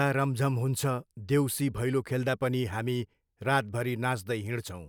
रमझम हुन्छ, देउसी भैलो खेल्दा पनि हामी रातभरि नाँच्दै हिँडछौँ।